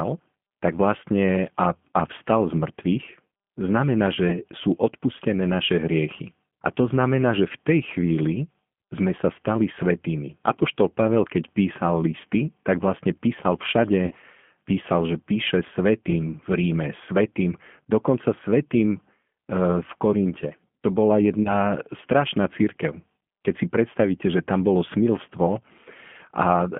tak vlastne a, a vstal z mŕtvych, znamená, že sú odpustené naše hriechy. A to znamená, že v tej chvíli sme sa stali svetými. Apoštol Pavel, keď písal listy, tak vlastne písal všade, písal, že píše svetým v Ríme, svetým, dokonca svetým e, v Korinte. To bola jedna strašná církev. Keď si predstavíte, že tam bolo smilstvo a